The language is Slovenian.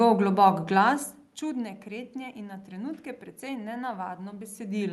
njegov globok glas, čudne kretnje in na trenutke precej nenavadno besedilo.